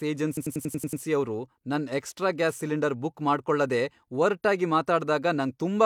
ಏಜೆನ್ಸಿಯವ್ರು ನನ್ extra gas cylinder book ಮಾಡ್ಕೊಳ್ಳದೇ ಒರ್ಟಾಗಿ ಮಾತಾಡ್ದಾಗ ನಂಗ್ ತುಂಬಾ